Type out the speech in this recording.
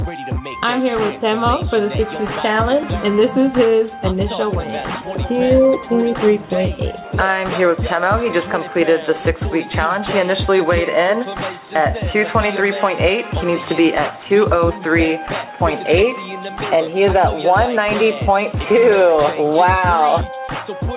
I'm here with Temo for the six week challenge, and this is his initial win 223.8. I'm here with Temo. He just completed the six week challenge. He initially weighed in at 223.8. He needs to be at 203.8, and he is at 190.2. Wow. So put